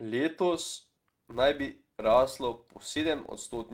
Letos naj bi raslo po sedemodstotni